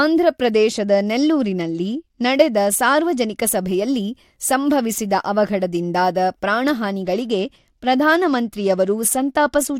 ಆಂಧ್ರಪ್ರದೇಶದ ನೆಲ್ಲೂರಿನಲ್ಲಿ ನಡೆದ ಸಾರ್ವಜನಿಕ ಸಭೆಯಲ್ಲಿ ಸಂಭವಿಸಿದ ಅವಘಡದಿಂದಾದ ಪ್ರಾಣಹಾನಿಗಳಿಗೆ ಪ್ರಧಾನಮಂತ್ರಿಯವರು ಸಂತಾಪ